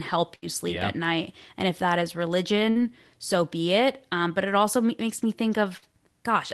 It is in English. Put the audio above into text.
help you sleep yeah. at night. And if that is religion, so be it. Um, but it also m- makes me think of, gosh,